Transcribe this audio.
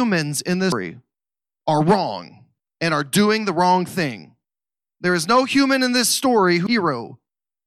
humans in this story are wrong and are doing the wrong thing. There is no human in this story who hero.